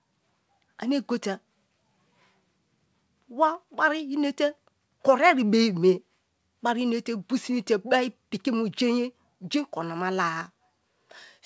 aní go te wa bari mete koriari be yeme bari ine te busini te bai piki mu jein ye kori na ma k-a.